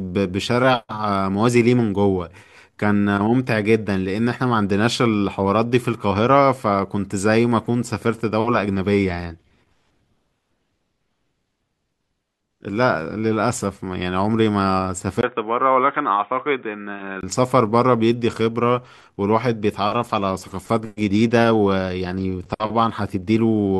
ب- بشارع موازي ليه من جوه كان ممتع جدا لان احنا ما عندناش الحوارات دي في القاهرة فكنت زي ما كنت سافرت دولة اجنبية يعني لا للاسف ما- يعني عمري ما سافرت بره ولكن اعتقد ان السفر بره بيدي خبرة والواحد بيتعرف على ثقافات جديدة ويعني طبعا هتديله